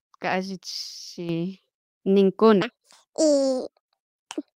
allichik ninkuna. Y